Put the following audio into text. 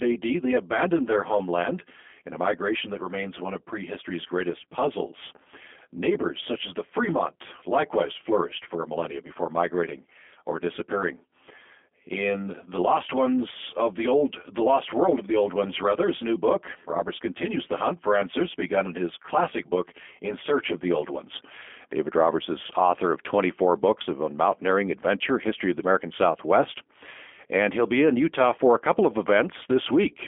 AD, they abandoned their homeland in a migration that remains one of prehistory's greatest puzzles. Neighbors such as the Fremont likewise flourished for a millennia before migrating or disappearing. In The Lost Ones of the Old The Lost World of the Old Ones rather, his new book, Roberts continues the hunt for answers begun in his classic book In Search of the Old Ones. David Roberts is author of 24 books of mountaineering adventure, history of the American Southwest, and he'll be in Utah for a couple of events this week